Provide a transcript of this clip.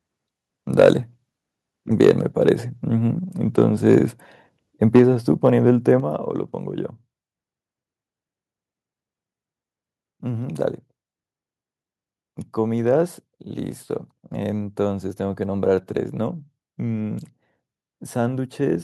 Dale, bien, me parece. Ujú, Entonces, ¿empiezas tú poniendo el tema o lo pongo yo? Ujú, dale, comidas, listo. Entonces tengo que nombrar tres, ¿no? Mm, sándwiches,